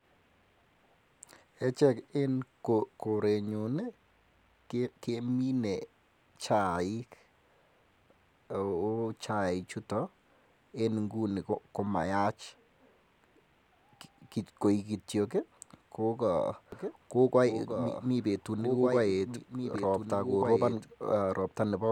Echek en korenyun kemine chaik, ak chaichuton en inguni komayaach koikityok kokoyet robta Nebo